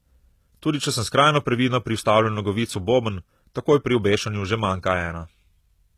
Tudi če sem skrajno previdna pri vstavljanju nogavic v boben, takoj pri obešanju že manjka ena.